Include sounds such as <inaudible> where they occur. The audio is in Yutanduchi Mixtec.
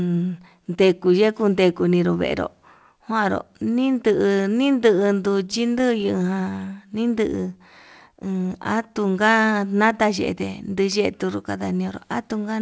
ndekuyeko ndekunero venró, njuanró nindu nindu chinduyuu ján induu <hesitation> atunka natachete nindu kadanio atuun